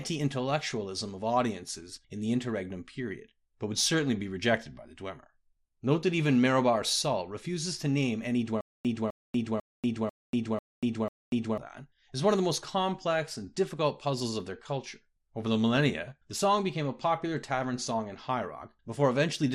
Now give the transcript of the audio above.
intellectualism of audiences in the interregnum period but would certainly be rejected by the Dwemer. Note that even Marobar Sul refuses to name any Dwemer that, is one of the most complex and difficult puzzles of their culture. Over the millennia, the song became a popular tavern song in High Rock before eventually